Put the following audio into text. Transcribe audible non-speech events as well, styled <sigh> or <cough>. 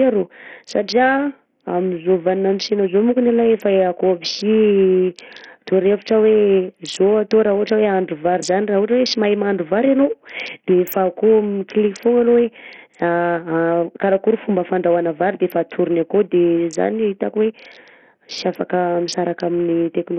arao, satria amin'ny zao vanin'androntsena zao mokony alay efa akao aby sy toro-hevitra hoe zao atao raha ohatra hoe ahandro vary zany raha ohatra hoe tsy mahe mahandro vary anao de efa akao mi-clique fogna anao hoe <hesitation> karakory fomba fandrahoana vary de efa atorony akao de zany hitako hoe tsy afaka misaraka amin'ny